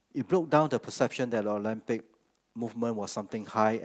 it broke down the perception that Olympic movement was something high